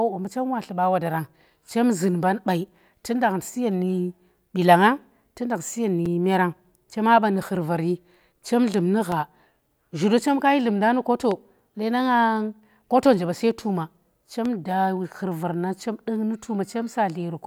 owo, mbu ta tluba wodara, chem zum mban bai tu ndaikh suyen nu bilanga tu ndakh suyen nu meera, chema banu khur vari chem dlum nu gha. zhu do chem kayi dlumnda au koyo, lendanga koto nje ba sai tuma chem da khurvara nang chem duk nu tuuma chem saa dleri